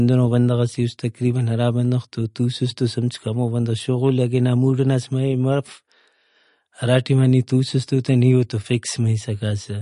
ہندنو بندغ سے اُس تقریباً ہرا بندغ تو تُوسس تو سمجھکہ ہمو بندغ شغل اگہ نا موڈئناس مرے مف ہراٹائما نی توسس تو تہ نی اوڑتو فکس مریسہ کاسہ